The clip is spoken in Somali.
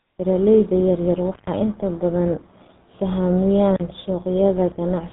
Beeralayda yaryar waxay inta badan sahamiyaan suuqyada ganacsiga.